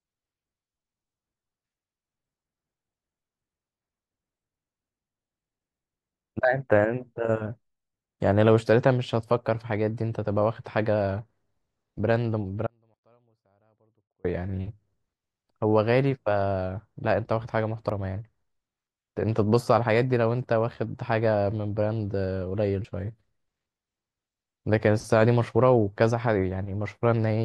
لا انت انت يعني لو اشتريتها مش هتفكر في حاجات دي انت تبقى واخد حاجة براند براند يعني هو غالي ف لا انت واخد حاجة محترمة يعني انت تبص على الحاجات دي لو انت واخد حاجة من براند آه، قليل شوية لكن الساعة دي مشهورة وكذا حد يعني مشهورة إن